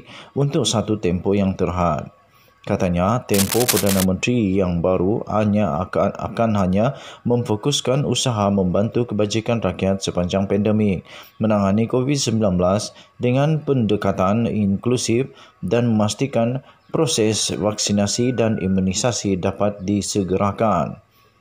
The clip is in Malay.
untuk satu tempoh yang terhad. Katanya, tempo Perdana Menteri yang baru hanya akan, akan hanya memfokuskan usaha membantu kebajikan rakyat sepanjang pandemik, menangani COVID-19 dengan pendekatan inklusif dan memastikan proses vaksinasi dan imunisasi dapat disegerakan.